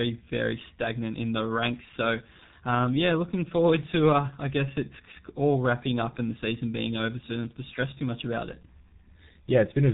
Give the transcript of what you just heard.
very stagnant in the ranks. So, um, yeah, looking forward to, uh, I guess, it all wrapping up and the season being over. So, I don't have to stress too much about it. Yeah, it's been a